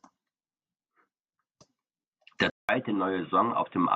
Der zweite neue Song auf dem